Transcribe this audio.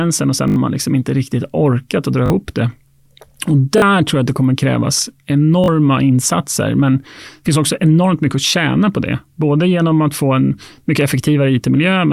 gränsen och sen har man liksom inte riktigt orkat att dra ihop det. Och där tror jag att det kommer krävas enorma insatser, men det finns också enormt mycket att tjäna på det. Både genom att få en mycket effektivare IT-miljö, men